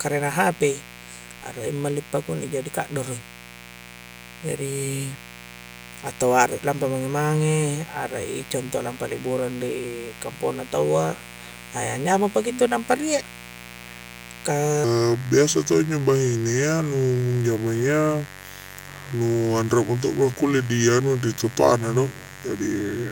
karena hape'i, a'rai malli' pakunni' jadi kaddoro'i jadi' atau a'ra'i lampa mange'-mange' a'ra'i contoh lampa' liburan ri' kampongna tawwa na nyamang paki' intu' nampa' rie' kah, biasa to' injo' bahine' ya nu anjama ya nu' anre' mo' to' a' kulle' di anu' di toto'a na do jadi